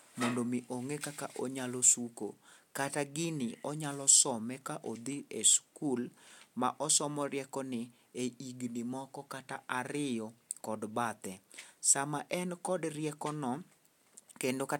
mondo omi ong'e kaka onyalo suko, kata gini onyalo some ka odhi e skul ma osomo riekoni e higni moko kata ariyo kod bathe. Sama en kod riekono kendo kata